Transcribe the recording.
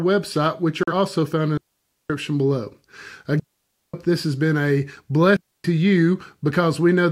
website, which also found in description below. Again, hope this has been a blessing to you because we know